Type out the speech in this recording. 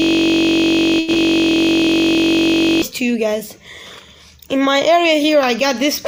see, place to you guys. In my area here, I got this